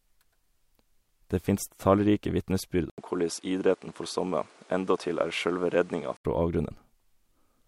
Det finst talrike vitnesbyrd om korleis idretten for somme endåtil er sjølve redninga frå avgrunnen.